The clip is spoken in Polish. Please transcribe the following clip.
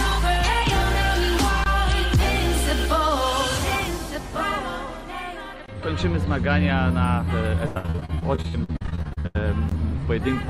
Kończymy zmagania na e, etapie top 8 e, w pojedynku